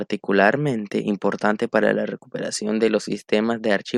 particularmente importante para la recuperación de los sistemas de archivos